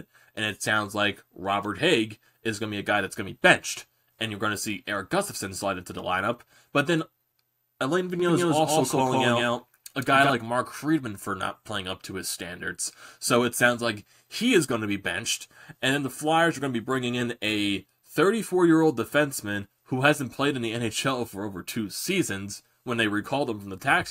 And it sounds like Robert Hagg is going to be a guy that's going to be benched and you're going to see Erik Gustafsson slide into the lineup. But then Alain Vigneault is also calling out a guy like Mark Friedman for not playing up to his standards. So it sounds like he is going to be benched, and then the Flyers are going to be bringing in a 34 year old defenseman who hasn't played in the NHL for over two seasons when they recalled him from the taxi